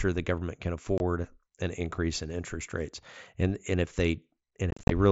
sure the government can afford an increase in interest rates. And and if they and if they really